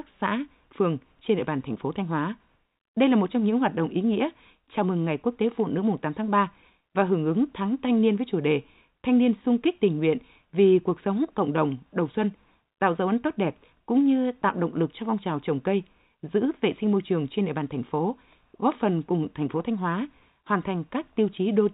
xã, phường trên địa bàn thành phố Thanh Hóa. Đây là một trong những hoạt động ý nghĩa chào mừng Ngày Quốc tế Phụ nữ mùng 8 tháng 3 và hưởng ứng tháng thanh niên với chủ đề Thanh niên sung kích tình nguyện vì cuộc sống cộng đồng đầu xuân, tạo dấu ấn tốt đẹp cũng như tạo động lực cho phong trào trồng cây, giữ vệ sinh môi trường trên địa bàn thành phố góp phần cùng thành phố Thanh Hóa hoàn thành các tiêu chí đô